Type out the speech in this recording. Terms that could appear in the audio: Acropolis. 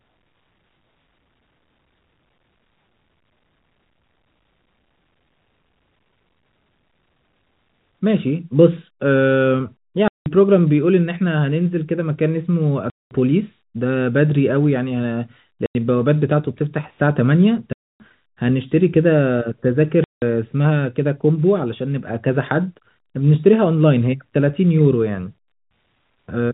ماشي بص آه يعني البروجرام بيقول ان احنا هننزل كده مكان اسمه اكروبوليس ده بدري قوي يعني أنا... لان البوابات بتاعته بتفتح الساعه 8 هنشتري كده تذاكر اسمها كده كومبو علشان نبقى كذا حد بنشتريها اونلاين هي 30 يورو يعني اه